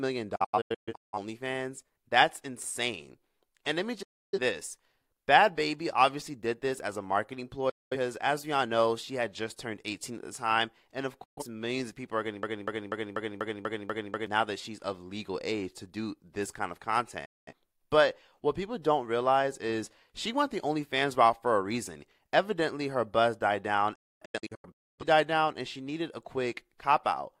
million on OnlyFans, that's insane. And let me just this Bhad Bhabie obviously did this as a marketing ploy because, as we all know, she had just turned 18 at the time. And of course, millions of people are going to now that she's of legal age to do this kind of content. But what people don't realize is she went the OnlyFans route for a reason. Evidently, her buzz died down. Evidently, her publicity died down, and she needed a quick cop out.